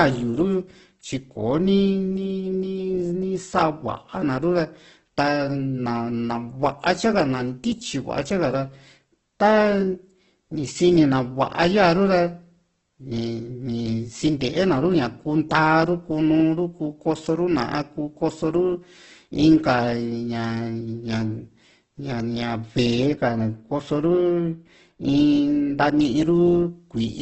ka´ayu ru tyi kò´o ni ni ni sava na ru´ra ta na va´a tyaka na ntityi vatya ka´ra ta ni sini na va´a yaaru ra ni ni sintee na ru ña kuu ntaa ru kuu nuu´ru kuu koso ru na´a kuu koso ru inka ña ña ña vee ka ña koso ru in ntani ru kui´i